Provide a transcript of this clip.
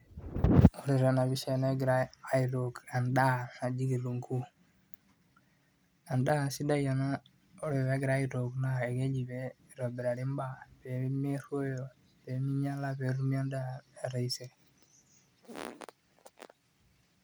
Ore taa ena pisha negirai aitook endaa naji kitunguu, endaa sidai oleng' ore pee egirai aitook naa keji pee itobirari imbaa pee merruoyo pee minyiala pee etumi endaa etaisere.